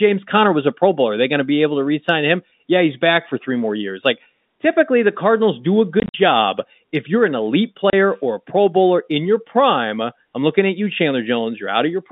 James Conner was a Pro Bowler. Are they going to be able to re sign him? Yeah, he's back for three more years. Like, typically, the Cardinals do a good job if you're an elite player or a Pro Bowler in your prime. I'm looking at you, Chandler Jones. You're out of your